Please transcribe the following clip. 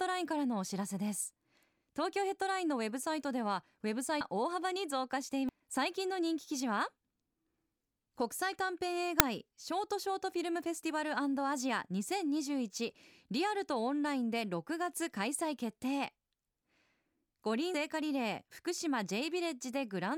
ドラインからのお知らせです東京ヘッドラインのウェブサイトではウェブサイ大幅に増加してい最近の人気記事は国際短編映画祭ショートショートフィルムフェスティバルアジア2021リアルとオンラインで6月開催決定五輪聖火リレー福島 J ビレッジでグラン